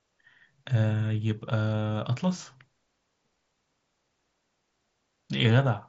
آه يبقى أطلس يا جدع